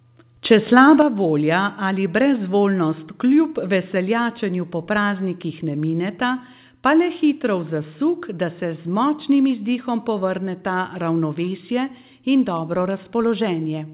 Če slaba volja ali brezvoljnost kljub veseljačenju po praznikih ne mineta, pa le hitro v zasuk, da se z močnim izdihom povrneta ravnovesje in dobro razpoloženje.